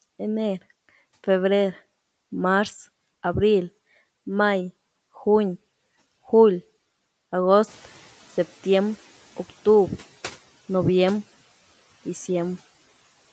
Ener, febrer, márz, abril, máy, juny, july, agost, septiembr, octubr, noviembr, diciembr